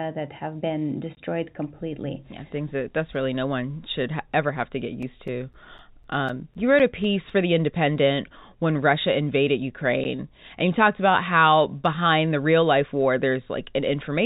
that have been destroyed completely. Yeah, things that that's really no one should ha- ever have to get used to. Um, you wrote a piece for The Independent when Russia invaded Ukraine, and you talked about how behind the real life war, there's like an information